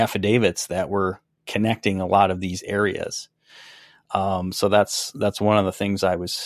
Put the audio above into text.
affidavits that were connecting a lot of these areas. Um, so that's that's one of the things I was